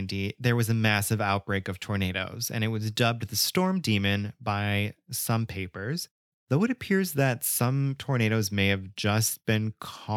there was a massive outbreak of tornadoes, and it was dubbed the storm demon by some papers, though it appears that some tornadoes may have just been